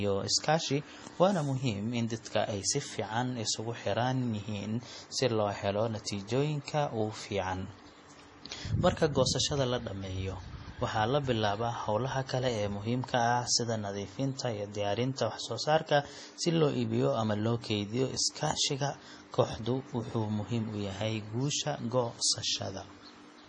iyo iskaashi, waana muhiim in dadka ay si fiican isugu xiran yihiin si loo helo natiijooyinka ugu fiican. Marka goosashada la dhameeyo, waxaa la bilaabaa hawlaha kale ee muhiimka ah sida nadiifinta iyo diyaarinta wax soo saarka si loo iibiyo ama loo kaydiyo. Iskaashiga kooxdu wuxuu muhiim u yahay guusha goosashada.